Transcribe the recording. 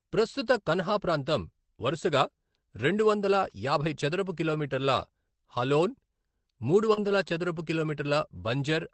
ప్రస్తుత కన్హా ప్రాంతం వరుసగా రెండువందల యాభై చదరపు కిలోమీటర్ల హాలోన్, మూడు వందల చదరపు కిలోమీటర్ల బంజర్